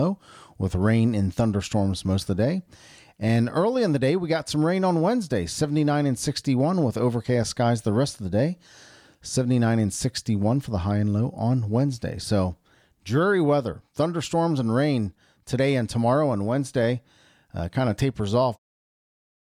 low with rain and thunderstorms most of the day. And early in the day, we got some rain on Wednesday 79 and 61 with overcast skies the rest of the day. 79 and 61 for the high and low on Wednesday. So, dreary weather, thunderstorms, and rain today and tomorrow and Wednesday. Uh, kind of tapers off, but still